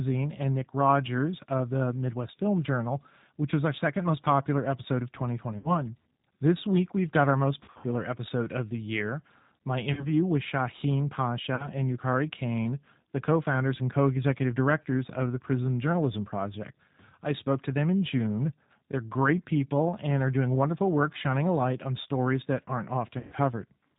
Magazine, and Nick Rogers of the Midwest Film Journal, which was our second most popular episode of 2021. This week, we've got our most popular episode of the year my interview with Shaheen Pasha and Yukari Kane, the co founders and co executive directors of the Prison Journalism Project. I spoke to them in June. They're great people and are doing wonderful work shining a light on stories that aren't often covered.